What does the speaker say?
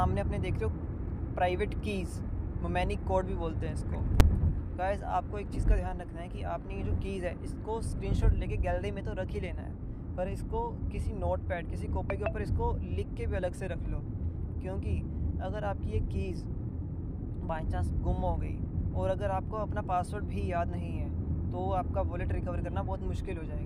सामने अपने देख रहे हो प्राइवेट कीज़ मोमैनिक कोड भी बोलते हैं इसको गाइस आपको एक चीज़ का ध्यान रखना है कि आपने ये जो कीज़ है इसको स्क्रीनशॉट लेके गैलरी में तो रख ही लेना है पर इसको किसी नोट पैड किसी कॉपी के ऊपर इसको लिख के भी अलग से रख लो क्योंकि अगर आपकी ये कीज़ बाई चांस गुम हो गई और अगर आपको अपना पासवर्ड भी याद नहीं है तो आपका वॉलेट रिकवर करना बहुत मुश्किल हो जाएगा